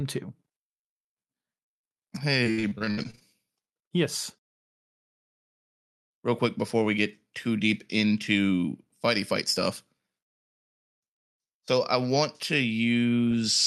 to. Hey, Brendan. Yes real quick before we get too deep into fighty fight stuff. So I want to use